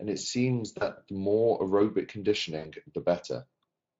and it seems that the more aerobic conditioning, the better.